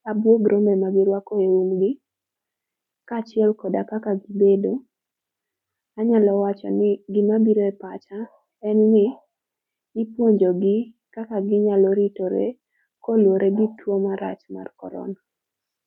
abuog rombe magirwako e umgi kaachiel kod kaka gibedo anyalo wacho ni gimabiro e pacha en ni ipuonjo gi kaka ginyalo ritore kaluwore gi tuo marach mar corona